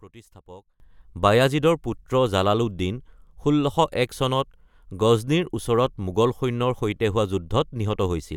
প্ৰতিষ্ঠাপক বায়াজিদৰ পুত্ৰ জালালুদ্দিন ১৬০১ চনত গজ্নীৰ ওচৰত মোগল সৈন্যৰ সৈতে হোৱা যুদ্ধত নিহত হৈছিল।